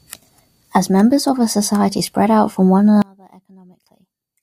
As members of a society spread out from one another economically,